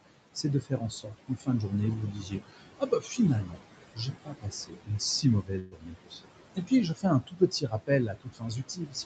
c'est de faire en sorte qu'en fin de journée, vous vous disiez Ah bah finalement, j'ai pas passé une si mauvaise journée que cela. Et puis je fais un tout petit rappel à toutes fins utiles, c'est si